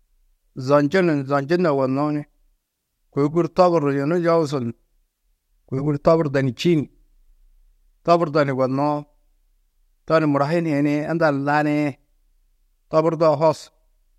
Zonjinu ni zonjuno yugonũú ni kôi guru toburu ni yunu yogusun, koi guru toburdo čîn? Toburdo ni yugonnũú? To ni muro hi ni hiniĩ unda ni laniĩ toburdoo hosu.